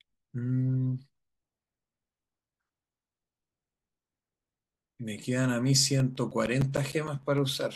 Mm, me quedan a mí 140 gemas para usar.